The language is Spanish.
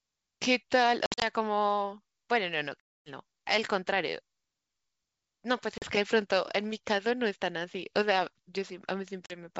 qué tal? O sea, como, bueno, no, no, ¿qué no? Al contrario, No, pues es que de pronto, en mi caso no están así. O sea, yo sí, a mí siempre me